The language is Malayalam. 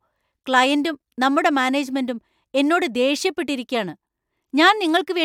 ക്ലയന്‍റും നമ്മുടെ മാനേജ്മെന്‍റും എന്നോട് ദേഷ്യപ്പെട്ടിരിക്കാണ്, ഞാൻ നിങ്ങൾക്കു